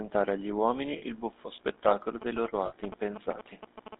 presentare agli uomini il buffo spettacolo dei loro atti impensati.